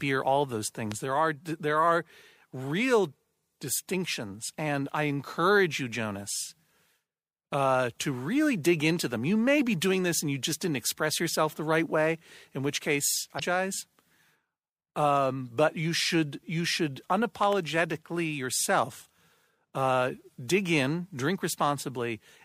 beer, all those things. There are there are real distinctions. And I encourage you, Jonas, uh, to really dig into them. You may be doing this and you just didn't express yourself the right way, in which case I apologize. Um, but you should you should unapologetically yourself uh, dig in, drink responsibly,